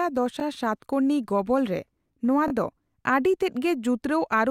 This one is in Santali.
ᱫᱚᱥᱟᱨ ᱥᱟᱛᱠᱚᱨᱱᱤ ᱜᱚᱵᱚᱞᱨᱮ ᱱᱚᱣᱟ ᱫᱚ ᱟᱹᱰᱤ ᱛᱮᱫᱜᱮ ᱡᱩᱛᱨᱟᱣ ᱟᱹᱨᱩ